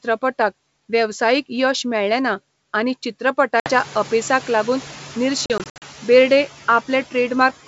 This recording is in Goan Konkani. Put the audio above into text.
चित्रपटाक वेवसायीक यश मेळ्ळेंना आनी चित्रपटाच्या अपेसाक लागून निर्शेवन, बेर्डे आपले ट्रेडमार्क